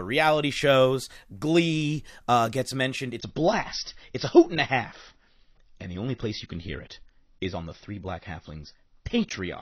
reality shows, glee, uh gets mentioned. It's a blast. It's a hoot and a half and the only place you can hear it is on the Three Black Halflings Patreon.